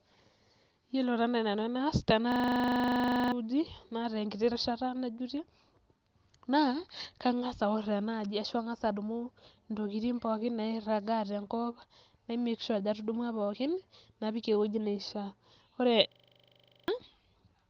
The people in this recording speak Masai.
Yiolo taa naai nanu enaa tenaata suuji naata eriahata najutie naa kang'as aorr ena aji nang'as adumu ntokitin pookin nairragaa tenkop na make sure ajo atudumua pookin napik ewueji naishiia ore